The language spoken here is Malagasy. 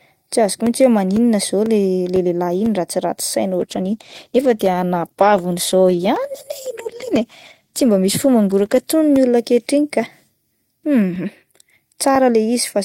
tsy azoko hoe maninona zao le lehilahy iny raha tsy ratsy saina otran'iny nefa de anabaviny zao ihany anie iny olona iny eh, tsy mba misy fo mangoraka tsony ny olona ankehitriny kah, tsara ilay izy fa